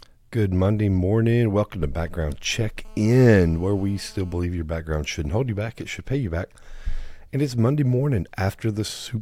Good Monday morning. Welcome to Background Check In, where we still believe your background shouldn't hold you back, it should pay you back. And it's Monday morning after the Super